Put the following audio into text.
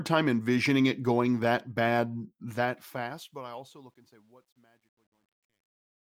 time envisioning it going that bad that fast. But I also look and say, what's magically going to change